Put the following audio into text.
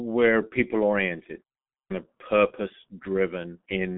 we're people oriented, kind of purpose driven in